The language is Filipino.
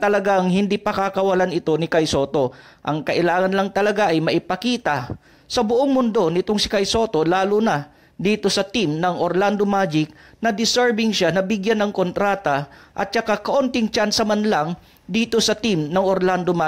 talagang hindi pakakawalan ito ni Kai Soto. Ang kailangan lang talaga ay maipakita sa buong mundo nitong si Kai Soto lalo na dito sa team ng Orlando Magic na deserving siya na bigyan ng kontrata at saka kaunting chance man lang dito sa team ng Orlando